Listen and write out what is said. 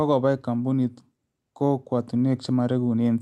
Kokobai koombunit kookwatinwek chemaregunen